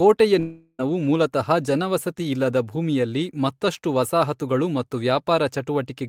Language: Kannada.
ಕೋಟೆಯ ನಿರ್ಮಾಣವು ಮೂಲತಃ ಜನವಸತಿ ಇಲ್ಲದ ಭೂಮಿಯಲ್ಲಿ ಮತ್ತಷ್ಟು ವಸಾಹತುಗಳು ಮತ್ತು ವ್ಯಾಪಾರ ಚಟುವಟಿಕೆಗಳಿಗೆ